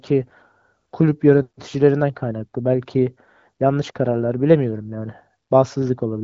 Belki kulüp yöneticilerinden kaynaklı. Belki yanlış kararlar bilemiyorum yani. Bağımsızlık olabilir.